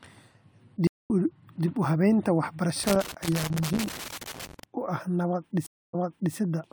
Dib u habeynta waxbarashada ayaa muhiim u ah nabad-dhisidda.